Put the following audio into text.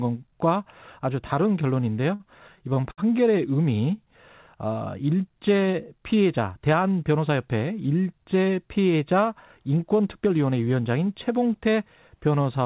것과 아주 다른 결론인데요. 이번 판결의 의미, 어, 일제 피해자, 대한변호사협회 일제 피해자 인권특별위원회 위원장인 최봉태 변호사와